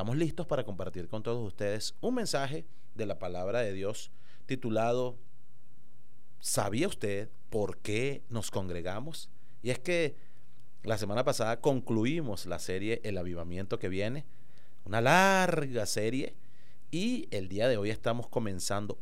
estamos listos para compartir con todos ustedes un mensaje de la palabra de Dios titulado ¿Sabía usted por qué nos congregamos? Y es que la semana pasada concluimos la serie El Avivamiento que viene, una larga serie, y el día de hoy estamos comenzando